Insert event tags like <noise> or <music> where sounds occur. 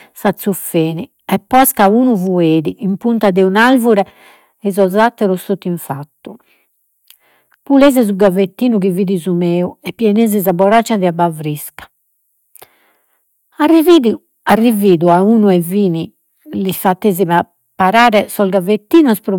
s'azzuffein e posca unu fueit in punta de un'alvure ei sos atteros totu in fattu. Pulesi su gavettino chi fit su meu e pienesi sa borraccia de abba frisca. <hesitation> arrividu a <hesitation> fin lis fattesi <hesitation> parare sos gavettinos pro